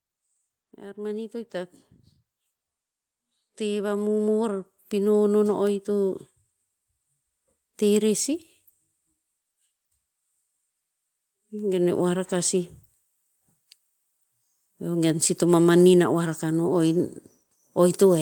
Ear mani to hikta te vamomor pino non o o ito te rer sih. I gen e oah raka sih. Eo gen si to mamanin na'oah raka no, o i o ito